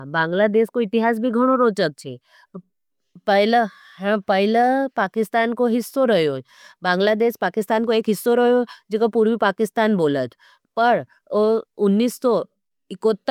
बांग्लादेश को इतिहास भी गणो रोचक छे। पहला पहिला पाकिस्तान को हिस्सों रहया। बांग्लादेश पाकिस्तान को एक हिस्सों रहया था। जिकों पूर्वी पाकिस्तान बोलत। पर उन्नीस सौ इकहत्तर